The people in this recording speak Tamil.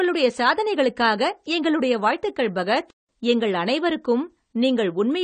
உங்களுடைய சாதனைகளுக்காக எங்களுடைய வாழ்த்துகள், பகத், எங்கள் அனைவருக்கும் நீங்கள்